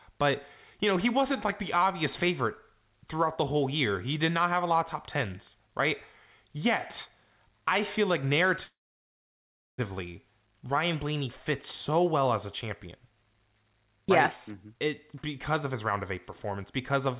but you know he wasn't like the obvious favorite throughout the whole year he did not have a lot of top tens right yet I feel like narratively Ryan Blaney fits so well as a champion right? yes mm-hmm. it because of his round of eight performance because of